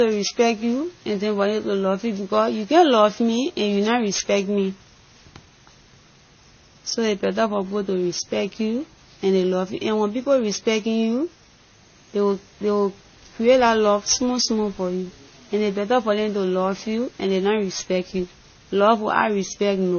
to respect you and than for neh to love you because you can’t love me and you na respect me so a better for people to respect you and ley love you and when people respecting you a will ley will create la love small small for you than ley better for neh to love you and ley na respect you love without respect no